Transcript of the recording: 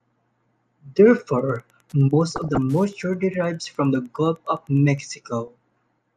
Therefore, most of the moisture derives from the Gulf of Mexico.